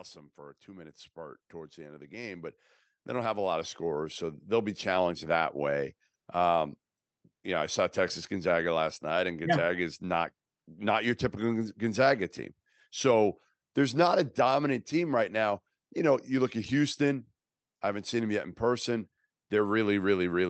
awesome for a two minute spurt towards the end of the game, but they don't have a lot of scorers, so they'll be challenged that way. Um, you know, I saw Texas Gonzaga last night, and Gonzaga yeah. is not not your typical Gonzaga team. So there's not a dominant team right now. You know, you look at Houston. I haven't seen them yet in person they're really, really, really